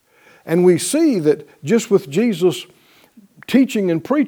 And we see that just with Jesus teaching and preaching